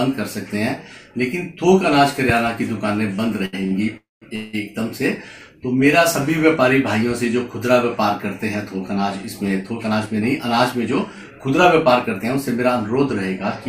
बंद कर सकते हैं लेकिन थोक अनाज करियाना की दुकानें बंद रहेंगी एकदम से तो मेरा सभी व्यापारी भाइयों से जो खुदरा व्यापार करते हैं थोक अनाज इसमें थोक अनाज में नहीं अनाज में जो खुदरा व्यापार करते हैं उनसे मेरा अनुरोध रहेगा कि